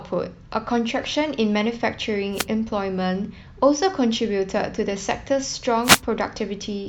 output a contraction in manufacturing employment also contributed to the sector's strong productivity